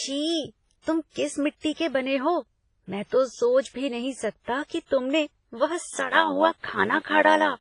छी!, तुम किस मिट्टी के बने हो? मैं तो सोच भी नहीं सकता कि तुमने वह सड़ा हुआ खाना खा डाला!